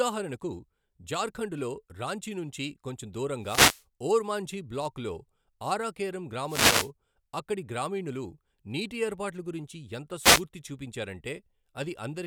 ఉదాహరణకు ఝార్ ఖండ్ లో రాంచీ నుంచి కొంచెం దూరంగా ఓర్ మాంఝీ బ్లాక్ లో ఆరా కేరమ్ గ్రామంలో అక్కడి గ్రామీణులు నీటి ఏర్పాట్ల గురించి ఎంత స్ఫూర్తి చూపించారంటే, అది అందరికీ